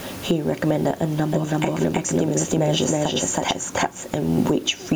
he recommended A number of economic stimulus measures such as tax cuts and wage